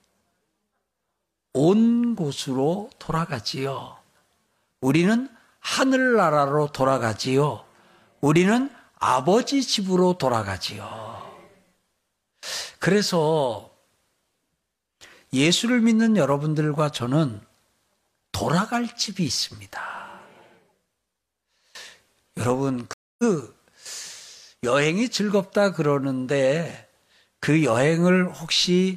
온 곳으로 돌아가지요. 우리는 하늘나라로 돌아가지요. 우리는 아버지 집으로 돌아가지요. 그래서 예수를 믿는 여러분들과 저는 돌아갈 집이 있습니다. 여러분, 그 여행이 즐겁다 그러는데 그 여행을 혹시